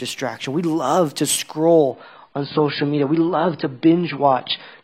distraction. We love to scroll on social media. We love to binge watch